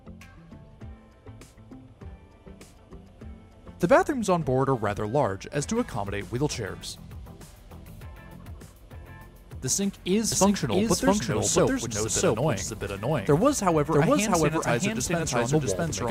The bathrooms on board are rather large as to accommodate wheelchairs. The sink is functional, but there's no soap, which is a bit annoying. There was, however, a hand sanitizer dispenser on the wall to make